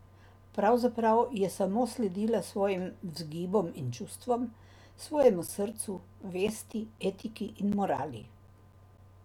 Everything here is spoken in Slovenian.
Pravzaprav je samo sledila svojim vzgibom in čustvom, svojemu srcu, vesti, etiki ali morali.